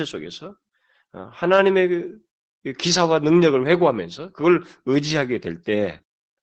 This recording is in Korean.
속에서 어, 하나님의 그, 그 기사와 능력을 회고하면서 그걸 의지하게 될 때